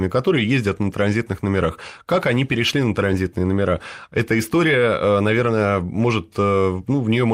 которые ездят на транзитных номерах. Как они перешли на транзитные номера? Эта история, э, наверное, может, э, ну, в нее